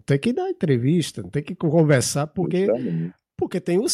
tem que dar entrevista, tem que conversar, porque, porque tem os